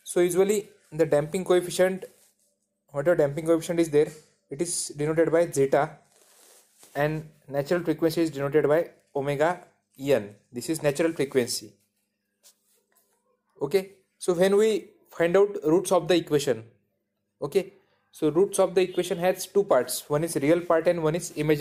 So usually the damping coefficient, whatever damping coefficient is there, it is denoted by zeta and natural frequency is denoted by omega n. This is natural frequency. Okay. So when we find out roots of the equation, okay, so roots of the equation has two parts. One is real part and one is imaginary